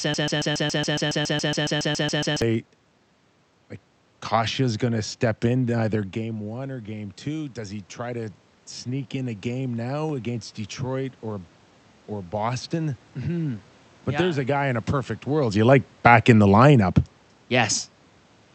they Kase's going to step in either game one or game two? Does he try to sneak in a game now against Detroit or or Boston? Mm-hmm. But yeah. there's a guy in a perfect world you like back in the lineup. Yes.